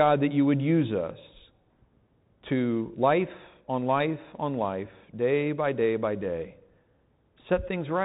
God, that you would use us to life on life on life, day by day by day, set things